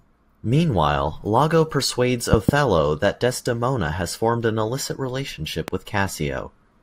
Meanwhile, Iago persuades Othello that Desdemona has formed an illicit relationship with Cassio.